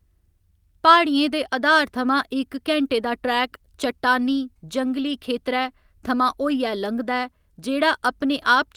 प्हाड़ियें दे अधार थमां इक घैंटे दा ट्रैक चट्टानी, जंगली खेतरै थमां होइयै लंघदा ऐ, जेह्‌‌ड़ा अपने आप